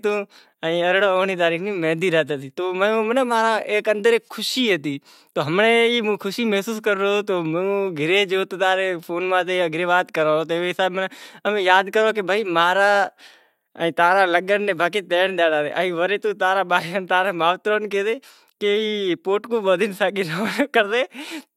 تو موں کیدہو سوکری تو سوٹھی سے میں ناں مانڑاں کیدہو کہ شرام راکھو تو میں کیدہو شرم آپاں ناں سے ئی نہیں جکو کہیدو او ڈاریک کیدہو تو میں اوئے ناں ایم کیدہو کی سوکری منیں پسند کرے